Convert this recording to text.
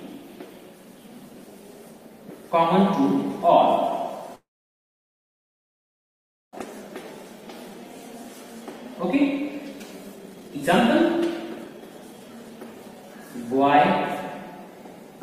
common to all. Santa